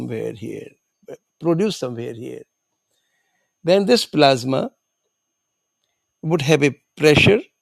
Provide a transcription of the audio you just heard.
somewhere here, produced somewhere here. Then this plasma would have a pressure,